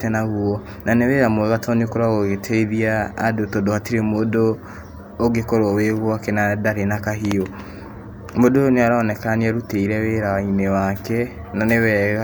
naguo, na nĩ wĩra mwega tondũ nĩ ũkoragwo ũgĩteithia andũ tondũ hatirĩ mũndũ ũngĩkorwo wĩ gwake na ndarĩ na kahiũ, mũndũ ũyũ nĩ aroneka nĩ erutĩire wĩra-inĩ wake na nĩ wega